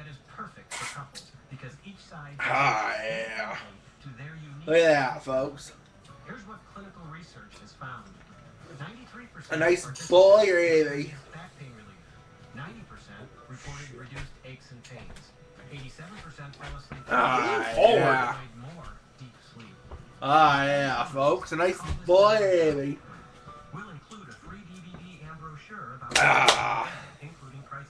is perfect for couples because each side ah, yeah. Look at that, folks. Here's what clinical research has found. 93% a nice boy or anything. Back pain relief. 90% reported reduced aches and pains. 87% fell asleep. Ah, yeah. more deep sleep. Ah, yeah, folks. A nice boy or sure about ah. including prices